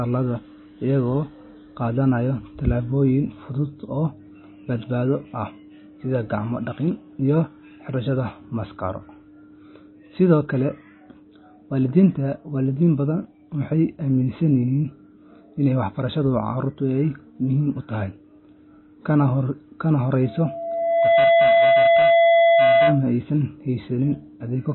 fasallada, iyagoo qaadaya tallaabooyin fudud oo badbaado ah sida gacmo dhaqid iyo xirashada maaskaro. Sidoo kale, waalidiin badan waxay aaminsanaayeen in waxbarashada carruurtu ay aad muhiim u tahay, kana horreyso khatarta cudurka, maadaama aysan haysan adeegyo